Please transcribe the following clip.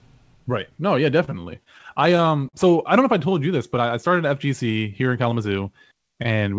Right. No, yeah, definitely. I um so I don't know if I told you this, but I started FGC here in Kalamazoo and